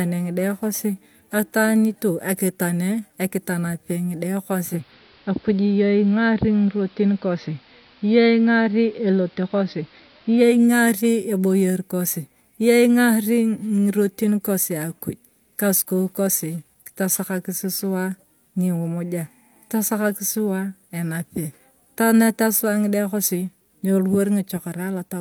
ng’ide kosi, ataanyito tane ekitane ekitanape ng’ide kosi akuj iyong ingari ng’rotin kosi, iyong ing’ari elote kosi, iyong ing’ari eboyer kosi, iyong ing’ari ng’irotin kosi akuj, ang’ikasukou kosi kitasakakis suwa nikimuja, kitacakakis suwa enape, etaneta suwa ng’ide kosi nyieruwar ng’ichokorai alotaon